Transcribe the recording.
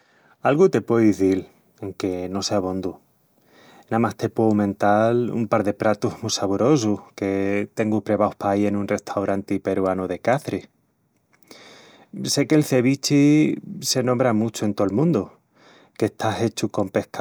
Algu te pueu izil enque no sé abondu... namás te pueu mental un par de pratus mu saborosus que tengu prevaus paí en un restauranti peruanu de Caçris... Sé que el cevichi se nombra muchu en tol mundu, que está hechu con pesca